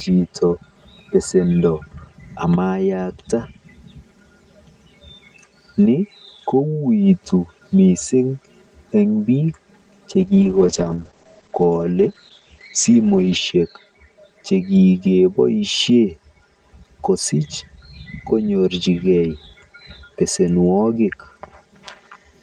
chito besendoo amayakta ni kouitu missing eng biik chekikocham koale simoisiek chekikeboisien kosir konyorchike besenwogik.